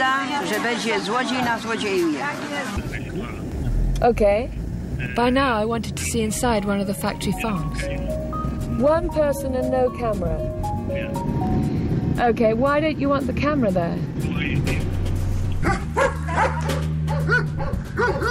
że będzie złodziej na złodziejuje. Okay. By now, I wanted to see inside one of the factory farms. One person and no camera? Okay, why don't you want the camera there?